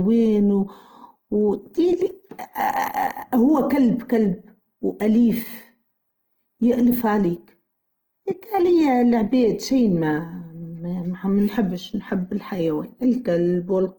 الحيوان و تيلي ااااا هو كلب كلب و أليف يألف عليك هيكا ليا العباد شئ ما نحبش نحب الحيوان هيكا القط.